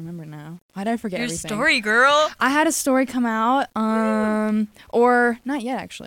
remember now. Why did I forget Your everything? story, girl. I had a story come out. Um, or not yet actually.